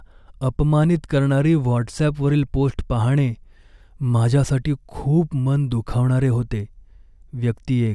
अपमानित करणारी व्हॉटसॲपवरील पोस्ट पाहणे माझ्यासाठी खूप मन दुखावणारे होते. व्यक्ती